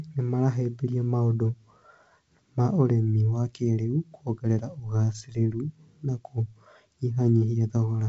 nĩmarahĩbĩria maũndũ ma ũrimi wakĩrĩu kũongerere ũgacereru na kunyihanyihia thogora